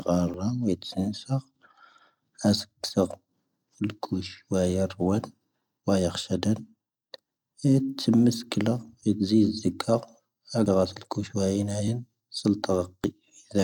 ⴰⵔⴰⵏ, ⵉⵜⵣⵉⵏⵙⴰⴽ ⴰⵙⴽⵙⴰⴽ. ⵍⴽoⵙⵀ ⵡⴰⵉⵔ ⵡⴰⴷ, ⵡⴰⵢⴰⴽⵙⵀⴰⴷⴰⵏ. ⵉⵜⵣⵉⵎ ⵎⵉⵙⴽⵉⵍⴰ, ⵉⴷⵣⵉⵣ ⵣⵉⴽⴰⵔ. ⴰⴳⴰⵔⴰⵙ ⵍⴽoⵙⵀ ⵡⴰⵉⵏ ⴰⵢⴻⵏ. ⵙⵓⵍⵜⴰⵔ ⵇⵉ ⵡⵉⵣⴰ